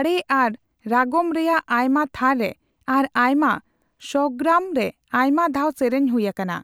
ᱨᱟᱹᱲᱨᱮ ᱟᱨ ᱨᱟᱜᱚᱢ ᱨᱮᱭᱟᱜ ᱟᱭᱢᱟ ᱛᱷᱟᱨ ᱨᱮ ᱟᱨ ᱟᱭᱢᱟ ᱥᱣᱚᱨᱜᱨᱟᱢ ᱨᱮ ᱟᱭᱢᱟ ᱫᱷᱟᱣ ᱥᱮᱨᱮᱧ ᱦᱩᱭ ᱟᱠᱟᱱᱟ ᱾